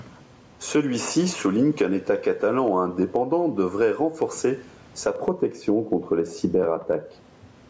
Celui-ci souligne qu'un État catalan indépendant devrait renforcer sa protection contre les cyberattaques.